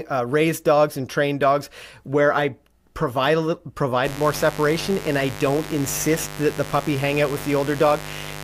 uh, raised dogs and trained dogs where I provide provide more separation and I don't insist that the puppy hang out with the older dog.